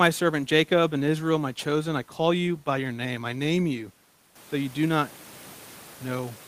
my servant Jacob and Israel, my chosen, I call you by your name. I name you, though you do not know